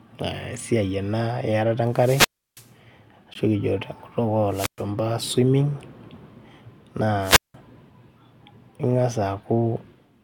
uh esiai ena earata ashu kijio tenkutuk olashumpa swimming naa ing'as aaku